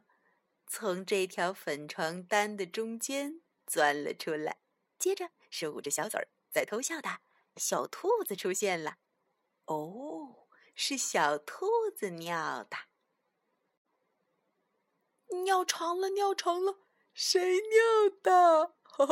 从这条粉床单的中间钻了出来，接着是捂着小嘴儿在偷笑的小兔子出现了。哦，是小兔子尿的，尿床了，尿床了，谁尿的？